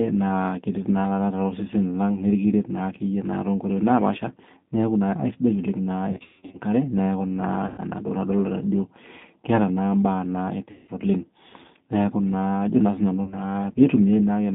naa keret osesen lang nikiret too nkoitoi napashaa naa aisidai oleng esiai enkare edol Ajo keeta mbaa etipat oleng neeku pee eitumiai tenkoitoi